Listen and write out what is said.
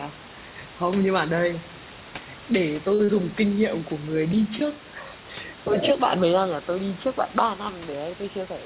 à? Không, nhưng mà đây, để tôi dùng kinh nghiệm của người đi trước. Tôi trước bạn mấy năm là tôi đi trước bạn ba năm để đây tôi chia sẻ